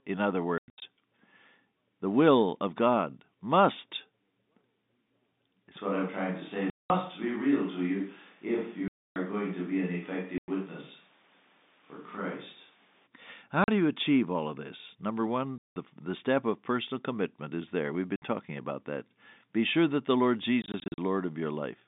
in other words? The will of God must is what I'm trying to say, must be real to you if you going to be an effective witness for Christ. How do you achieve all of this? Number one, the, the step of personal commitment is there. We've been talking about that. Be sure that the Lord Jesus is Lord of your life.